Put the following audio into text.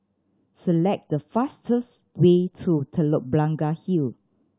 select the fastest way to Telok Blangah Hill